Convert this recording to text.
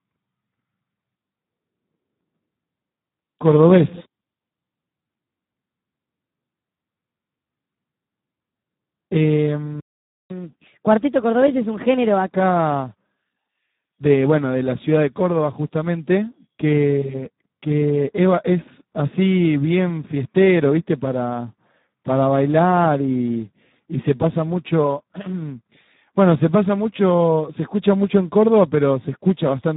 Cordobés. Em, Cuarteto Cordobés es un género acá de, bueno, de la ciudad de Córdoba justamente, que, que Eva es así bien fiestero, ¿viste? Para, para bailar y, y se pasa mucho, bueno, se pasa mucho, se escucha mucho en Córdoba, pero se escucha bastante